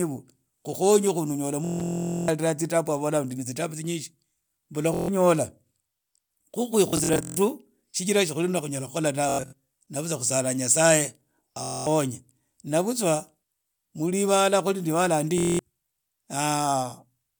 khonye khu unyola naye alila tsitabu tsinyishi mbula nyola khu khwikhutsira vutswa tu sijira khuli na tsyakunyala khukhola ta na vutsa khusala nyasaye akhukhonye na vutswa mu libala khuli ndibala ndi